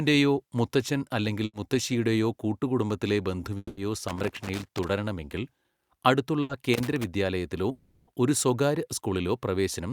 മുത്തച്ഛൻ അല്ലെങ്കിൽ മുത്തശ്ശിയുടെയോ കൂട്ടുകുടുംബത്തിലെ ബന്ധുവിന്റെയോ സംരക്ഷണയിൽ തുടരണമെങ്കിൽ, അടുത്തുള്ള കേന്ദ്ര വിദ്യാലയത്തിലോ ഒരു സ്വകാര്യ സ്കൂളിലോ പ്രവേശനം